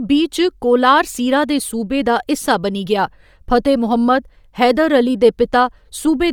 बीह्‌ च, कोलार सीरा दे सूबे दा हिस्सा बनी गेआ, फतेह मुहम्मद, हैदर अली दे पिता, सूबे